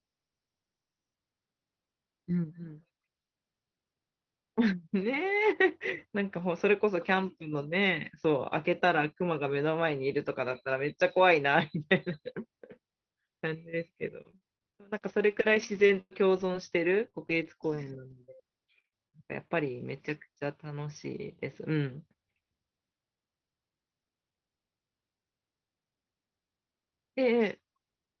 うんうん ねえ、なんかほんそれこそキャンプのね、そう、開けたら熊が目の前にいるとかだったらめっちゃ怖いな、みたいな感じですけど。なんかそれくらい自然と共存してる国立公園なので、やっぱりめちゃくちゃ楽しいです。うん。ええ、ええ